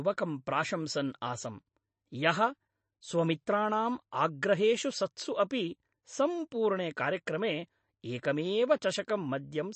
युवकं प्रशंसन् आसं यः स्वमित्राणाम् आग्रहेषु सत्सु अपि सम्पूर्णे कार्यक्रमे एकमेव चषकं मद्यं